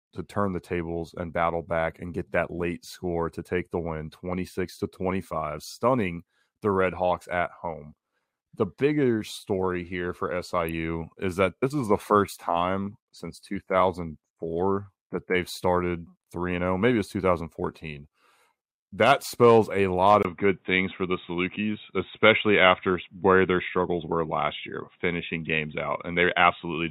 to turn the tables and battle back and get that late score to take the win 26 to 25, stunning the Red Hawks at home the bigger story here for SIU is that this is the first time since 2004 that they've started 3 0. Maybe it's 2014. That spells a lot of good things for the Salukis, especially after where their struggles were last year, finishing games out. And they absolutely